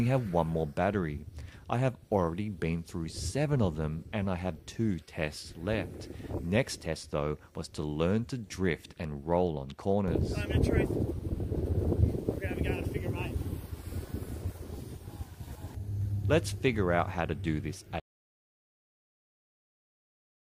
have one more battery. I have already been through seven of them and I have two tests left. Next test, though, was to learn to drift and roll on corners. Let's figure out how to do this